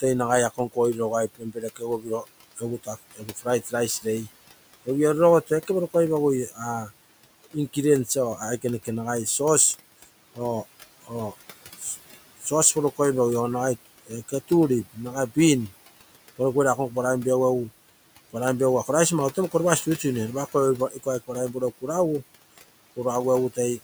toi nagai ako nko oil lougai pemperekugu piro taa prite rice ei egu oruro ogo tee oke porukoipegui aa in-chris nsi or aike noke nagai sassage or sossage or nagai ee oke turip nagai bean poru kiro ako nko prine pegu ako rice mau temmo kurapasi tuituine lopa ako aike prine porogu kuraugu, kuraugu egu toi